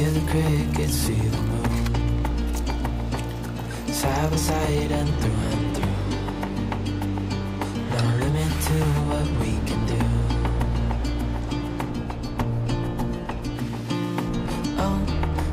the crickets, feel the moon. Side by side and through and through. No limit to what we can do. Oh,